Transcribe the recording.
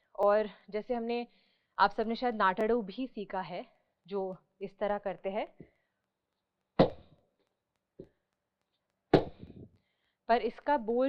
और जैसे हमने आप सबने शायद नाटड़ू भी सीखा है जो इस तरह करते हैं पर इसका बोल